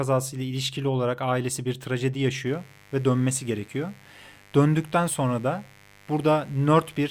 kazasıyla ilişkili olarak ailesi bir trajedi yaşıyor ve dönmesi gerekiyor. Döndükten sonra da burada nört